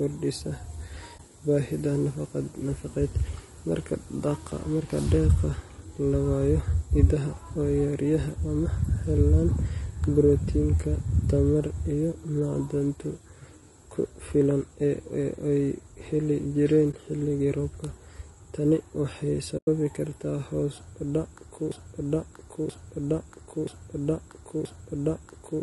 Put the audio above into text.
kordhisa baahida nafaqeed. Marka daaqa la waayo, idaha iyo riyaha ma helaan borotiinka, tamarta, iyo macdanta ku filan ee ay heli jireen xilliga roobka. Tani waxay sababi kartaa hoos u dhac ku wax-soosaarka